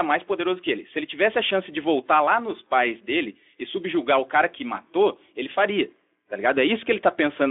mais poderoso que ele. Se ele tivesse a chance de voltar lá nos pais dele e subjugar o cara que matou, ele faria, tá ligado? É isso que ele tá pensando